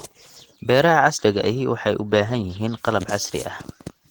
Beeraha casriga ahi waxay u baahan yihiin qalab casri ah.